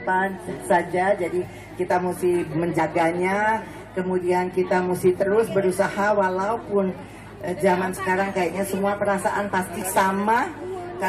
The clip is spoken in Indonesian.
titipan saja jadi kita mesti menjaganya kemudian kita mesti terus berusaha walaupun eh, zaman sekarang kayaknya semua perasaan pasti sama